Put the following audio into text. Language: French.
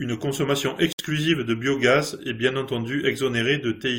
une consommation exclusive de biogaz est bien entendu exonérée de